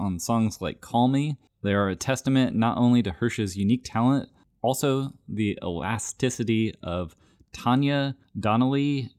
on songs like Call Me. They are a testament not only to Hersh's unique talent, also the elasticity of Tanya Donelly,